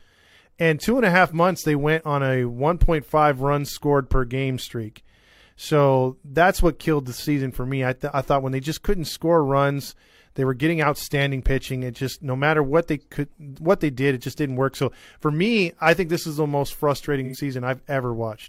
And two and a half months, they went on a 1.5 runs scored per game streak. So that's what killed the season for me. I, th- I thought when they just couldn't score runs, they were getting outstanding pitching. It just no matter what they could what they did, it just didn't work. So for me, I think this is the most frustrating season I've ever watched.